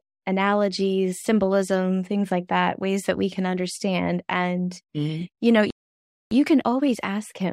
analogies, symbolism, things like that, ways that we can understand. And, mm-hmm. you know, you can always ask